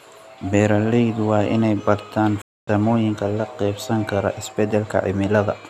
Beeraleydu waa inay bartaan farsamooyinka la qabsan kara isbeddelka cimilada.